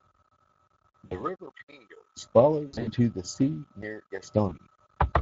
river Pineios flows into the sea near Gastouni.